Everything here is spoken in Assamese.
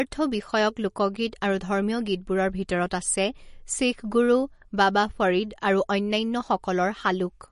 বিষয়ক লোকগীত আৰু ধৰ্মীয় গীতবোৰৰ ভিতৰত আছে শিখ গুৰু, বাবা ফৰিদ আৰু অন্যান্যসকলৰ শালুক।